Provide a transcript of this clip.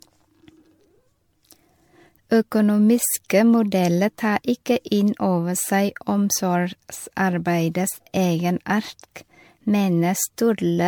- Økonomiske modeller tar ikke inn over seg omsorgsarbeidets egenart, mener Sturle